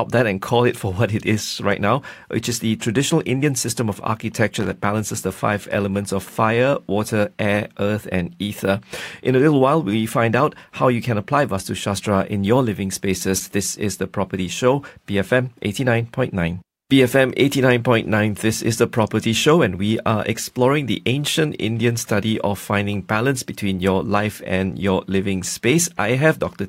that and call it for what it is right now, which is the traditional Indian system of architecture that balances the five elements of fire, water, air, earth, and ether. In a little while, we find out how you can apply Vastu Shastra in your living spaces. This is the Property Show, BFM 89.9. BFM 89.9, this is the property show, and we are exploring the ancient Indian study of finding balance between your life and your living space. I have Dr.